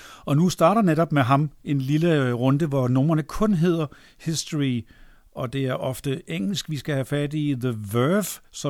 Og nu starter netop med ham en lille øh, runde, hvor numrene kun hedder History, og det er ofte engelsk, vi skal have fat i. The Verve, som